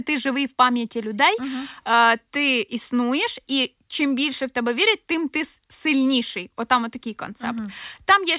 ти живий в пам'яті людей, uh-huh. ти існуєш, і чим більше в тебе вірять, тим ти сильніший. Отам такий концепт. Uh-huh. Там є